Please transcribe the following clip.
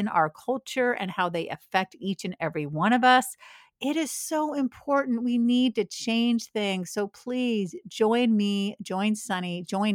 our culture and how they affect each and every one of us. It is so important. We need to change things. So please join me, join Sunny, join